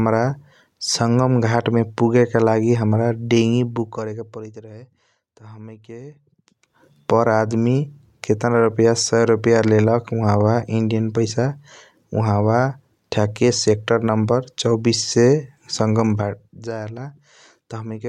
हाम्रा संगमघट मे पूगएके लागि हाम्रा देगी बुक करएके परैत रहे त । हम्नीके पर आदमी कटना रुपया सय रुपया लेलख उआहब इंडियान पैसा टहके सेक्टर नंबर चौबीस से संगम जायला । त हम्नीके